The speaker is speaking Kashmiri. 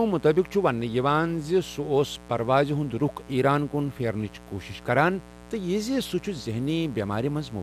مُطٲبق چھُ ونٛنہٕ یِوان زِ سُہ اوس پرواز ہنٛد رُخ ایران کُن پھیرنٕچ کوٗشش کران، تہٕ یہِ زِ سُہ چھُ ذہنی بٮ۪مٲرِ منٛز